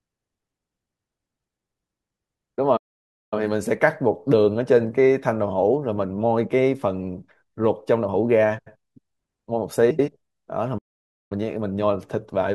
đúng rồi thì mình sẽ cắt một đường ở trên cái thanh đậu hũ rồi mình moi cái phần ruột trong đậu hũ ra moi một xí đó là mình nhét mình nhồi thịt vại